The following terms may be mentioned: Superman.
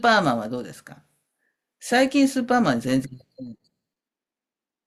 パーマンはどうですか最近スーパーマン全然。